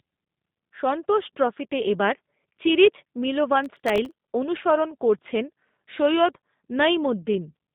সন্তোষ ট্রফিতে এ বার চিরিচ মিলোভান স্টাইল অনুসরণ করছেন, সৈয়দ নঈমুদ্দিন